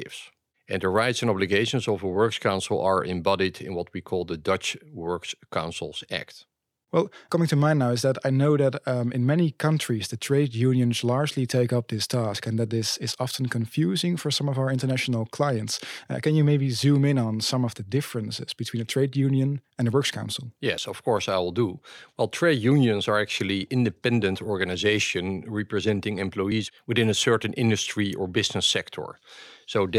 And the rights and obligations of a works council are embodied in what we call the Dutch Works Councils Act. Well, coming to mind now is that I know that um, in many countries the trade unions largely take up this task, and that this is often confusing for some of our international clients. Uh, can you maybe zoom in on some of the differences between a trade union and a works council? Yes, of course I will do. Well, trade unions are actually independent organization representing employees within a certain industry or business sector. So